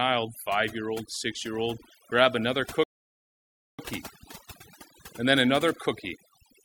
child, five year old, six year old, grab another cookie, and then another cookie,